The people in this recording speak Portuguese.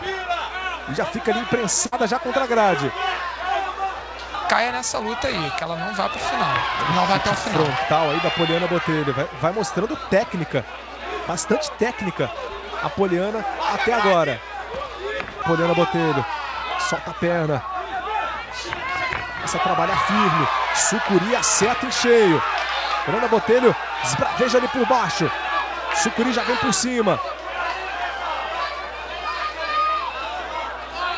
E já fica ali imprensada já contra a grade. Caia nessa luta aí, que ela não vai para o final. Não vai até o final. Frontal aí da Poliana Botelho. Vai, vai mostrando técnica. Bastante técnica a Poliana até agora. Poliana Botelho solta a perna. Começa a trabalhar firme. Sucuri acerta em cheio. Brana Botelho esbraveja ali por baixo. Sucuri já vem por cima.